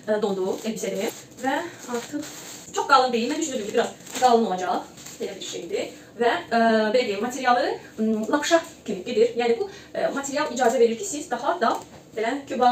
e, dondu elbisədir və artıq çox qalın deyil. Mən düşünürdüm ki, biraz qalın olacaq belə bir e, şeydir və ə, belə deyim, materialı lapşa kimi gedir. Yəni bu ə, e, material icazə verir ki, siz daha da belə kübar,